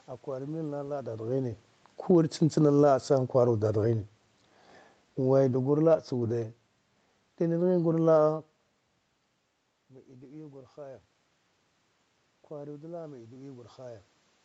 akwani mil nana la;a dadghine kuwir chan chana la’a zana kwarud ɗaɗghine ma waidu gur la’a chu wude dida nghin gur la’a ma idu iya gur haya kwari wud la’a maidu iya gur haya